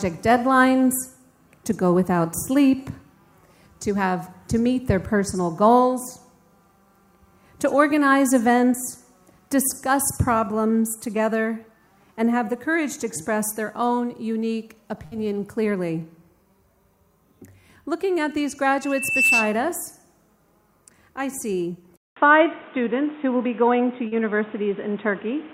deadlines, to go without sleep, to have to meet their personal goals, to organize events, discuss problems together, and have the courage to express their own unique opinion clearly. Looking at these graduates beside us, I see five students who will be going to universities in Turkey,